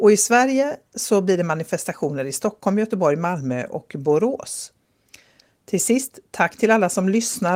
Och i Sverige så blir det manifestationer i Stockholm, Göteborg, Malmö och Borås. Till sist, tack till alla som lyssnar